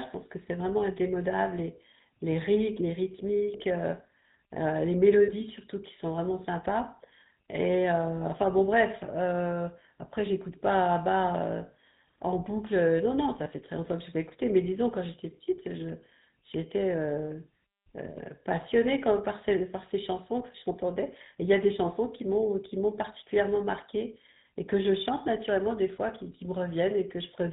je pense que c'est vraiment indémodable, les, les rythmes, les rythmiques, euh, euh, les mélodies surtout qui sont vraiment sympas. Et euh, enfin bon bref, euh, après j'écoute pas Abba euh, en boucle. Non, non, ça fait très longtemps que j'ai pas écouté, mais disons quand j'étais petite, je, j'étais euh, euh, passionnée quand- par ces, par ces chansons que j'entendais. Et il y a des chansons qui m'ont qui m'ont particulièrement marquée et que je chante naturellement des fois, qui, qui me reviennent et que je